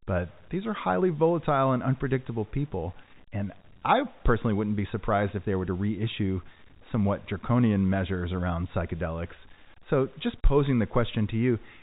But these are highly volatile and unpredictable people, and I personally wouldn't be surprised if they were to reissue somewhat draconian measures around psychedelics. So, just posing the question to you,